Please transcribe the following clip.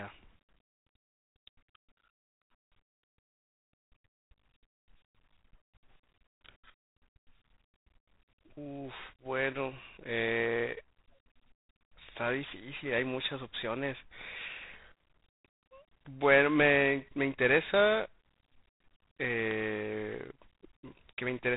Uf, bueno. eh, Está difícil, hay muchas opciones. Bueno, me, me interesa eh, que me